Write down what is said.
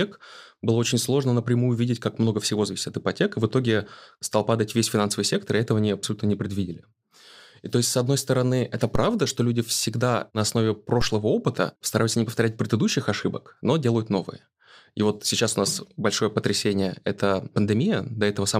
было очень сложно напрямую видеть, как много всего зависит от ипотек, и в итоге стал падать весь финансовый сектор, и этого они абсолютно не предвидели. И то есть, с одной стороны, это правда, что люди всегда на основе прошлого опыта стараются не повторять предыдущих ошибок, но делают новые. И вот сейчас у нас большое потрясение – это пандемия. До этого самое